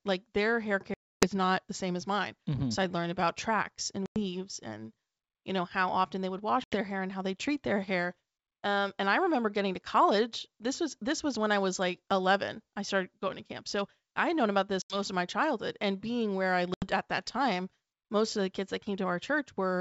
Like their hair care is not the same as mine. Mm-hmm. So I learned about tracks and weaves and, you know, how often they would wash their hair and how they treat their hair. Um, and I remember getting to college. This was this was when I was like 11. I started going to camp. So I had known about this most of my childhood. And being where I lived at that time, most of the kids that came to our church were